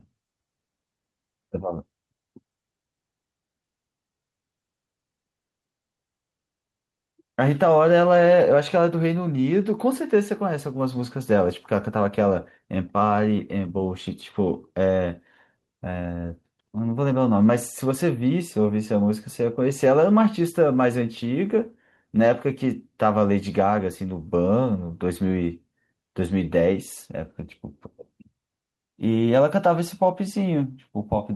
Eu falo. A Rita Ora, ela é, eu acho que ela é do Reino Unido. Com certeza você conhece algumas músicas dela, tipo, que ela cantava aquela Empire, Embush, tipo, é, Eu não vou lembrar o nome, mas se você visse ou ouvisse a música, você ia conhecer. Ela é uma artista mais antiga, na época que tava Lady Gaga, assim, no ban, no 2000 e- 2010, época, tipo. E ela cantava esse popzinho, tipo, o pop